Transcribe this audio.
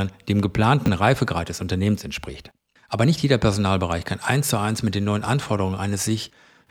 dem geplanten Reifegrad des Unternehmens entspricht. Aber nicht jeder Personalbereich kann eins zu eins mit den neuen Anforderungen eines sich